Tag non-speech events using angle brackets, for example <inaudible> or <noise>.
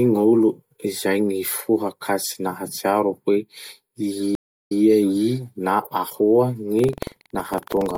gn'olo izay nifoha ka tsy nahatsiaro heo <noise> ia i na ahoa gny nahatongagn'azy